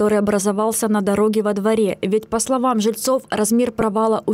образовался на дороге во дворе. Ведь, по словам жильцов, размер провала